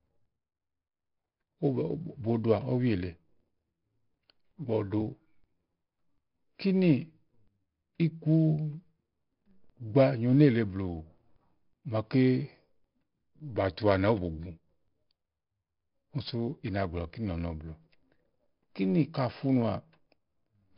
ówó bo, bo ɖoà ɔ̀wì èle ka ò ɖo kínìì, ikugbàa nyòo nélèe blù màaké bàa tu anà ówó bòo gu. úni sú i na gblɔ̀ kínì nɔ̀nɔ blù. kínì ka ò funùà,